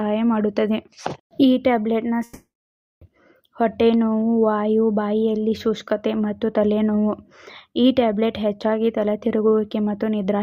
ಸಹಾಯ ಮಾಡುತ್ತದೆ ಈ ಟ್ಯಾಬ್ಲೆಟ್ ನ ಹೊಟ್ಟೆ ನೋವು ವಾಯು ಬಾಯಿಯಲ್ಲಿ ಶುಷ್ಕತೆ ಮತ್ತು ತಲೆನೋವು ಈ ಟ್ಯಾಬ್ಲೆಟ್ ಹೆಚ್ಚಾಗಿ ತಲೆ ತಿರುಗುವಿಕೆ ಮತ್ತು